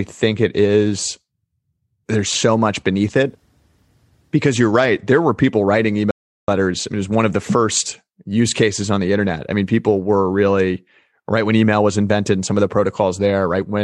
think it is there's so much beneath it. Because you're right, there were people writing email newsletters. It was one of the first use cases on the internet. I mean, people were really right when email was invented and some of the protocols there, right when